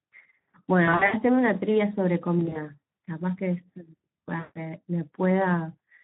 Bueno, a ver, haceme una trivia sobre comida. Capaz que esto pueda pe- le pueda,